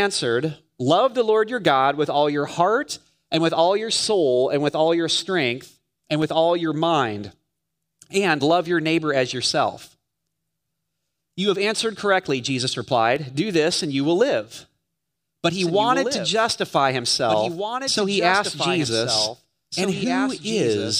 answered, Love the Lord your God with all your heart, and with all your soul, and with all your strength, and with all your mind, and love your neighbor as yourself. You have answered correctly, Jesus replied. Do this, and you will live. But he wanted to justify himself, so he asked Jesus, And who is